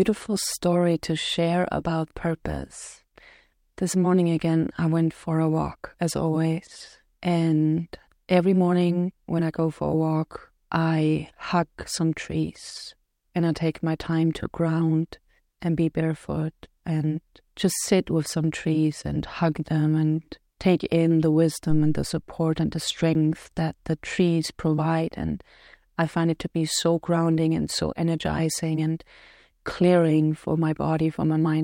beautiful story to share about purpose. This morning again, I went for a walk, as always. And every morning when I go for a walk, I hug some trees and I take my time to ground and be barefoot and just sit with some trees and hug them and take in the wisdom and the support and the strength that the trees provide and I find it to be so grounding and so energizing and clearing for my body, for my mind,